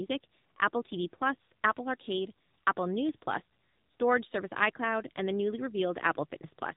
Music, Apple TV Plus, Apple Arcade, Apple News Plus, storage service iCloud, and the newly revealed Apple Fitness Plus.